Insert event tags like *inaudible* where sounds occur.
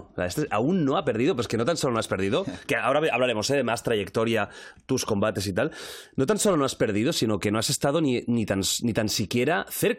Este aún no ha perdido, pues que no tan solo no has perdido, *laughs* que ahora hablaremos ¿eh? de más trayectoria, tus combates y tal. No tan solo no has perdido, sino que no has estado ni, ni, tan, ni tan siquiera cerca